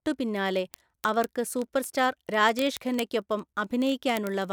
തൊട്ടുപിന്നാലെ അവർക്ക് സൂപ്പർസ്റ്റാർ രാജേഷ് ഖന്നയ്‌ക്കൊപ്പം അഭിനയിക്കാനുള്ള